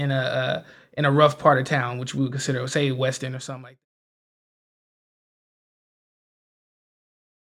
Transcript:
a uh, in a rough part of town, which we would consider say West End or something like that, he would call me over to his desk and say, "Hey Thomas, do you know anything about this side of